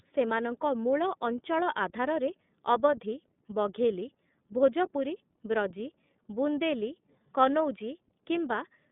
ସେମାନଙ୍କ ମୂଳ ଅଞ୍ଚଳ ଆଧାରରେ ଅବଧୀ, ବଘେଲୀ, ଭୋଜପୁରୀ, ବ୍ରଜୀ, ବୁନ୍ଦେଲୀ, କନୌଜୀ କିମ୍ବା